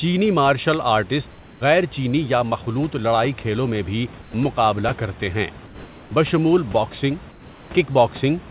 چینی martial artist غیر چینی یا مخلوط لڑائی کھیلوں میں بھی مقابلہ کرتے ہیں بشمول باکسنگ، کک باکسنگ